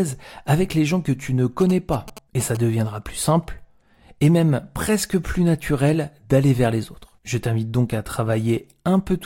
l'aise avec les gens que tu ne connais pas. Et ça deviendra plus simple et même presque plus naturel d'aller vers les autres. Je t'invite donc à travailler un peu tous